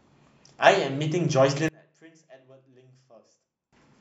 I am meeting Jocelynn at Prince Edward Link first